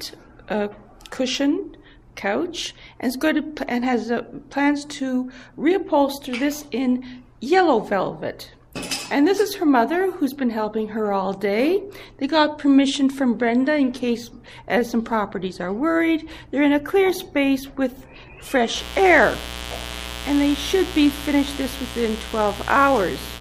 uh, cushion couch and, is going to, and has uh, plans to reupholster this in Yellow Velvet. And this is her mother who's been helping her all day. They got permission from Brenda in case as some properties are worried. They're in a clear space with fresh air. And they should be finished this within 12 hours.